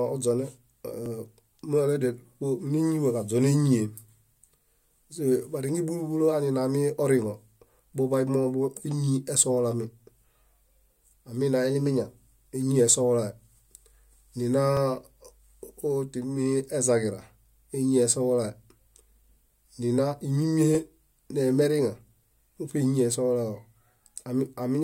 kaźonen éñiem bariŋe búlu búlu aninaami oriŋo muḃamo éñiesohulami. Aminaelimiña, éñi, éñiesohulae, niaa timi ezaġira, éñiesohulae, nina ímimiehe neemeriŋa muṗe éñiesohulaġo amiñana